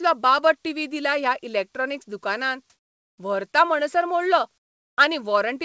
बाबत टीव्ही दिला ह्या इलेक्ट्रॉनिक्स दुकानान. व्हरता म्हणसर मोडलो. आनी वॉरंटीच्यो